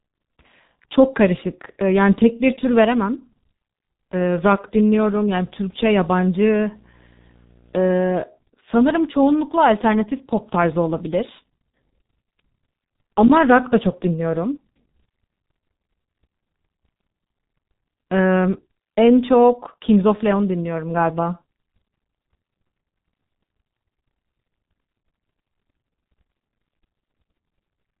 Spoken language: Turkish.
Çok karışık. Ee, yani tek bir tür veremem. Ee, rock dinliyorum yani Türkçe, yabancı. Ee, sanırım çoğunlukla alternatif pop tarzı olabilir. Ama rock da çok dinliyorum. Ee, en çok Kings of Leon dinliyorum galiba.